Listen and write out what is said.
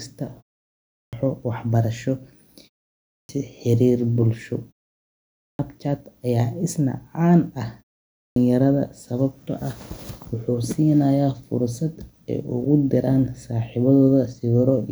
si xariir bulsho, dalinyara mwuxuu siinaya fursad aay kudiraan